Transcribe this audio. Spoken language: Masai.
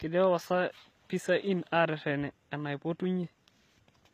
keidipa sa pissa inn aatereten enaipotunyie